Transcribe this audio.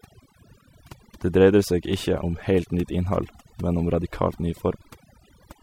Det dreidde seg ikkje om heilt nytt innhald , men om radikalt ny form.